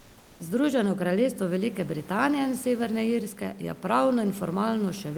Združeno kraljestvo Velike Britanije in Severne Irske je pravno in formalno še